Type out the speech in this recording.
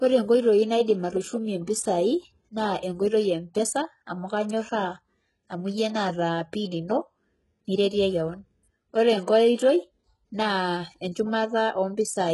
Ore nkoitoi naidim atushukie mpisai na enkoitoi empesa amu kanyoraa ore enkoitoi na enchumata ompisai